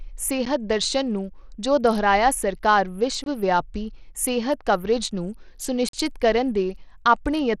ਸਿਹਤ ਦਰਸ਼ਨ ਨੂੰ ਜੋਂ ਦੁਹਰਾਇਆ ਸਰਕਾਰ ਵਿਸ਼ਵਵਿਆਪੀ ਸਿਹਤ ਕਵਰੇਜ ਨੂੰ ਸੁਨਿਸ਼ਚਿਤ ਕਰਨ ਦੇ ਆਪਣੇ